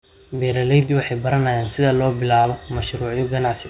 Beeraleydu waxay baranayaan sida loo bilaabo mashruucyo ganacsi.